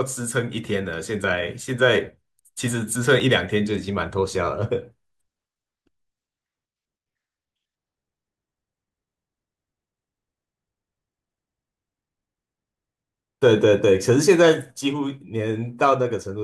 支撑一天了，现在现在其实支撑一两天就已经蛮脱销了。对对对，可是现在几乎连到那个程度